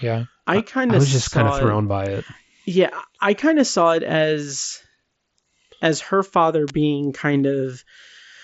Yeah, I kind of was just kind of thrown by it. Yeah, I kind of saw it as as her father being kind of